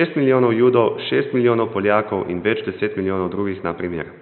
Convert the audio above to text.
Šest milijonov judov, šest milijonov Poljakov in več deset milijonov drugih na primer.